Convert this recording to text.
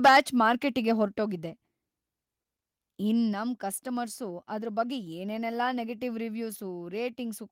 batch ಮಾರ್ಕೆಟಿಗ್ ಹೊರ್ಟೋಗಿದೆ, ಇನ್ನ್ ನಮ್ ಕಸ್ಟಮರ್ಸು‌ ಅದ್ರ್‌ ಬಗ್ಗೆ ಏನೇನೆಲ್ಲ ನೆಗೆಟಿವ್‌ ರಿವ್ಯೂಸು, ರೇಟಿಂಗ್ಸು